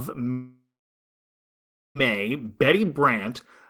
Mary May, Betty Brant,